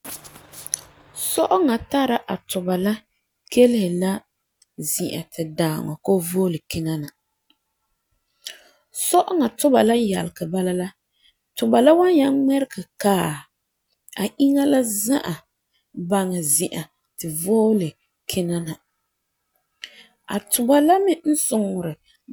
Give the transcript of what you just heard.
Sɔ'ɔŋa tari a tuba la keleseri la zi'an ti daaŋɔ koo voole kina na. Sɔ'ɔŋa tuba la n yelege la bala nɔɔ ti tuba la wan nyaŋɛ ŋmɛrige kaa a inya la za'a baŋɛ zi'an ti voole kina na. A tuba la mɛ n suŋeri